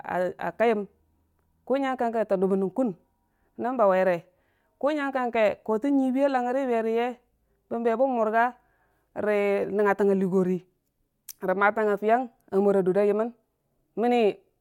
akayəm kʊ nnyang kang ke tə dʊ bən nən kun nən bauwere kʊ nyang kangke kotə nyibi ya langngər beriye bən be bən murga rə nəngngatang ligore rə maatangnga fiyang a mura dun da yəmmən mənni